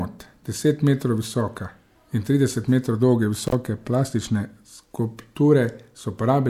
omot deset metrov visoke in trideset metrov dolge visoke plastične skulpture so porabili